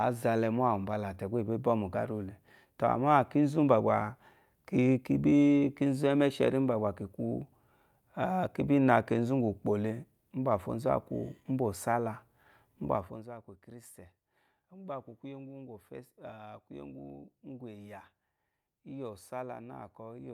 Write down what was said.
ǎ za la ɛmwú àwù mbala àtɛ̀ gbá è bê bɔ̂ mu ògârúwù le. To âmâ kínzú mbà gbà kínzú ɛ́mɛ́shɛrí úmbà gbà ki kwu, kí bí na kenzu úngà ùkpò le, úmbàfo nzú a kwu úmbà ɔ̀sála, úmbàfo nzú a kwu èkristɛ̀ ḿ gbá a kwu kwuye úŋgwù èyà íyì ɔ̀sála nâ kɔɔ, íyì